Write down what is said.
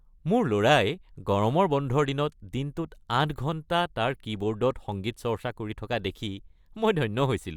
মোৰ ল'ৰাই গৰমৰ বন্ধৰ দিনত দিনটোত ৮ ঘণ্টা তাৰ কীবৰ্ডত সংগীত চৰ্চা কৰি থকা দেখি মই ধন্য হৈছিলোঁ।